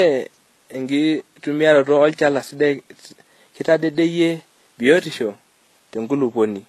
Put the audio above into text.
enkitumiaroto olchala sidai keitadedeyie biotisho tenkulupuoni.